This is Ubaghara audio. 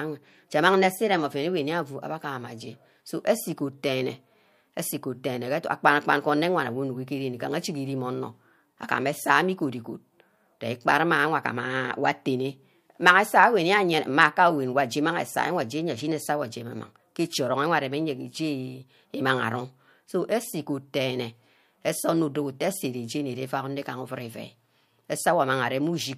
nna, je amang nugur eseh ereme oven enwe ren oven ewnwe afu abbe agaha mmeh aje so aseh igod dene, eseh igod dene akpan enewan wor inugi ke ren igaha ashigiri onor, agam eseh ameh igod igod depana ameh agam wa atene mang eseh aweyni ayene mma aka uwen aji imang eseh ajine aseh wor aje ema mang ke ichi orang wor arem enwe ichi imang arong so eseh igod dene eseh onor udowor atte eseh ire jeni iri vai onor gaha ivud iveh eseh wor amang arem ushi